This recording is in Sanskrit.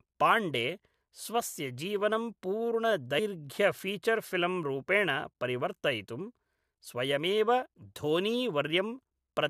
पाण्डे, स्वस्य जीवनं पूर्णदैर्घ्यफ़ीचर् फ़िल्म् रूपेण परिवर्तयितुं, स्वयमेव धोनी वर्यं